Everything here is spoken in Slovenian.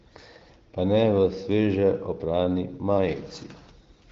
Pa ne v sveže oprani majici!